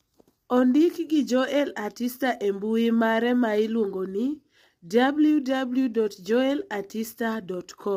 ondik gi Joel Artista e mbui mare ma iluongo ni www.joelartista.com.